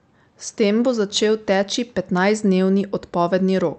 S tem bo začel teči petnajstdnevni odpovedni